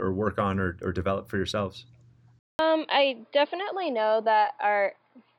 or work on or, or develop for yourselves? Um, I definitely know that our